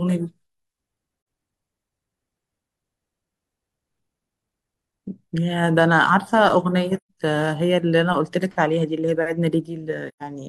الأغنية دي يا ده انا عارفة أغنية آه، هي اللي انا قلت لك عليها دي اللي هي بعدنا ليه دي اللي يعني